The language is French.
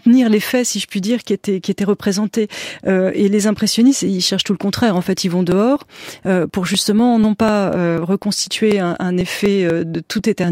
l'effet si je puis dire qui était qui était représenté et les impressionnistes ils cherchent tout le contraire en fait ils vont dehors pour justement non pas reconstituer un, un, effet de toute